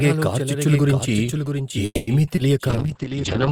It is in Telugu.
కెనడాలో చెలరేగే కార్చిచ్చుల గురించి ఏమీ తెలియక జనం